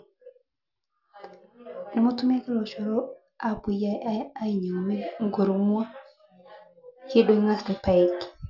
nemetumi ake oloshoro epuoi ainyiang'u kidong'i ang'as irpaek